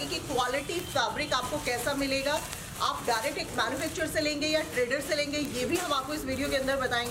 कि quality fabric आपको कैसा मिलेगा आप डायरेक्ट एक मैन्युफैक्चरर से लेंगे या ट्रेडर से लेंगे ये भी हम आपको इस वीडियो के अंदर बताएंगे